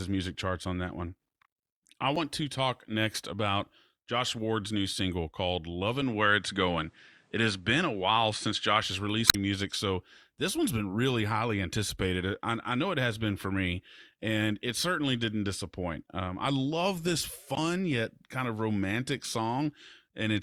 music charts on that one. I want to talk next about Josh Ward's new single called "Loving Where It's Going. It has been a while since Josh has released new music, so this one's been really highly anticipated. I, I know it has been for me, and it certainly didn't disappoint. Um, I love this fun yet kind of romantic song and